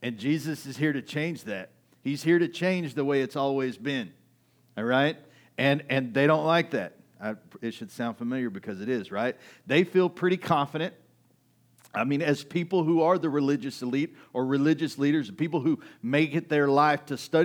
And Jesus is here to change that. He's here to change the way it's always been. All right? And and they don't like that. I, it should sound familiar because it is, right? They feel pretty confident. I mean, as people who are the religious elite or religious leaders, the people who make it their life to study